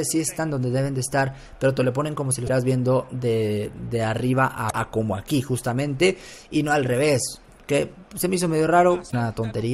sí están donde deben de estar, pero te lo ponen como si lo estuvieras viendo de, de arriba a a como aquí justamente, y no al revés que se me hizo medio raro, una tontería